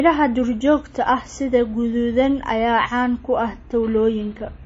Miraha duurjoogta ah sida guduudan ayaa caan ku ah tuulooyinka.